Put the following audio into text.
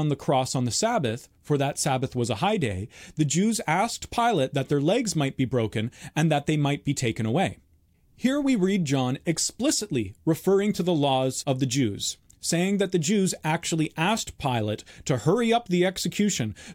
on the cross on the Sabbath, for that Sabbath was a high day, the Jews asked Pilate that their legs might be broken and that they might be taken away. Here we read John explicitly referring to the laws of the Jews, saying that the Jews actually asked Pilate to hurry up the execution